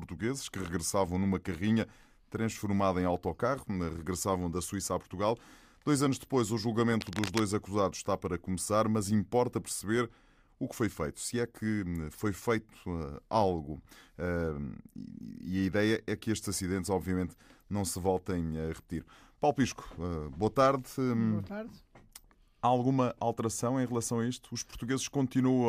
portugueses que regressavam numa carrinha transformada em autocarro, né, regressavam da Suíça a Portugal. Dois anos depois, o julgamento dos dois acusados está para começar, mas importa perceber o que foi feito, se é que né, foi feito eh, algo. Eh, e a ideia é que estes acidentes, obviamente, não se voltem a repetir. Paulo Pisco, eh, boa tarde. Boa hum, tarde. Há alguma alteração em relação a isto? Os portugueses continuam